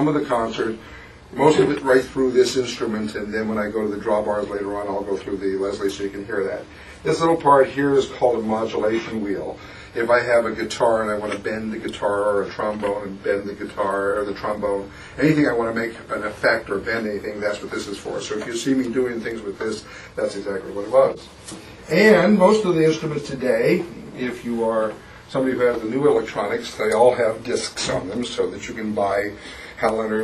of the concert, most of it right through this instrument, and then when I go to the drawbars later on, I'll go through the Leslie so you can hear that. This little part here is called a modulation wheel. If I have a guitar and I want to bend the guitar or a trombone and bend the guitar or the trombone, anything I want to make an effect or bend anything, that's what this is for. So if you see me doing things with this, that's exactly what it was. And most of the instruments today, if you are somebody who has the new electronics, they all have discs on them so that you can buy Hal Leonard's